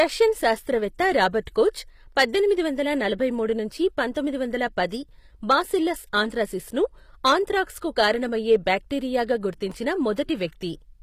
Prussian శాస్త్రవేత్త Robert Koch, పద్దెనిమిది వందల నలభై మూడు నుంచి పంతొమ్మిది వందల పది, బాసిల్లస్ ఆంత్రాసిస్ను ఆంత్రాక్స్కు కారణమయ్యే బ్యాక్టీరియాగా గుర్తించిన మొదటి వ్యక్తి.